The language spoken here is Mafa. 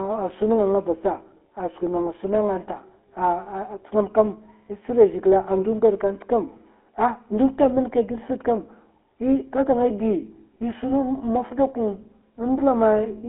sunga nga vasa a skwi man nga suna nga'nta. ant kam kam, tsiriya zhègila a ndun gadkan't kam ah ndunta min ka gid sat kam, kaslangai di, è sun maf dakun mbla ma è